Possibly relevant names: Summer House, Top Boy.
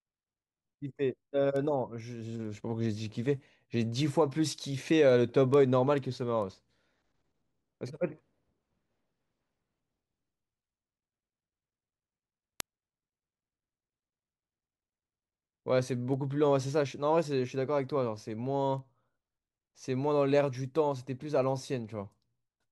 Kiffé. Euh, non, je, je, je sais pas pourquoi j'ai dit kiffé. J'ai dix fois plus kiffé euh, le Top Boy normal que Summer House. Parce qu'en fait, ouais, c'est beaucoup plus lent. ouais, c'est ça. Je, non, en vrai, c'est- je suis d'accord avec toi. Genre, c'est moins, c'est moins dans l'air du temps. C'était plus à l'ancienne, tu vois.